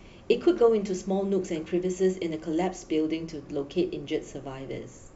it could go into small nooks and crevices in a collapsed building to locate injured survivors